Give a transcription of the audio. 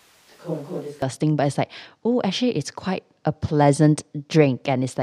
quote unquote disgusting, but it's like oh actually it's quite a pleasant drink and it's